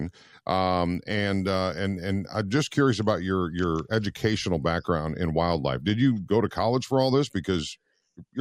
Um, and uh, and and I'm just curious about your your educational background in wildlife. Did you go to college for all this? Because you're